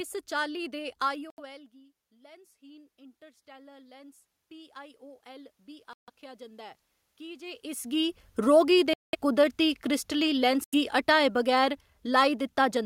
इस चाल्ली दे आई. ओ. ऐल्ल. गी लेंसहीन interstellar lens P. I. O. L. बी आखेआ जंदा ऐ, की जे इसगी रोगी दे कुदरती क्रिस्टली लेंस गी हटाए बगैर लाई दित्ता